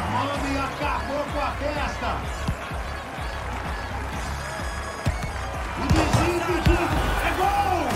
desarmando e acabou com a festa. O desígnio de...